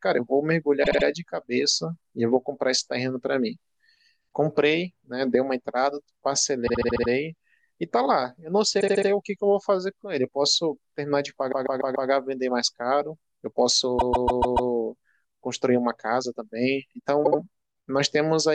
cara, eu vou mergulhar de cabeça e eu vou comprar esse terreno para mim. Comprei, né? Dei uma entrada, parcelei e tá lá. Eu não sei o que que eu vou fazer com ele. Eu posso terminar de pagar, vender mais caro, eu posso construir uma casa também. Então, nós temos